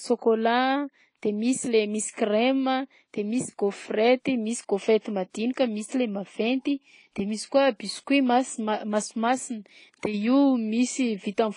sôkôla, de misy le misy krema; de misy gaufrette: misy gofrette madinika, misy le maventy. De misy koa biscuits mas- ma- masimasina de io misy vita